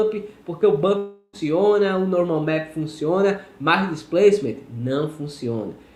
porque o bump funciona, o normal map funciona, mas displacement não funciona.